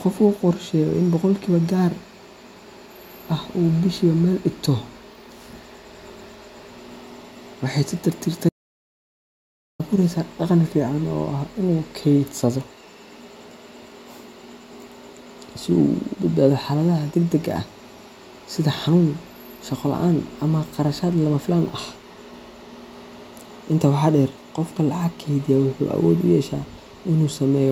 qofka uu qorsheeyo in boqolkiiba gaar ah uu bishiiba meel dhigto, waxay si tartiib abuureysaa dhaqan fiican oo ah inuu kaydsado si uu uga badbaado xaaladaha degdegga ah sida xanuun, shaqo la’aan, ama qarashaad lama filaan ah. Intaa waxaa dheer, qofka lacag kaydiya wuxuu awood u yeeshaa inuu sameeyo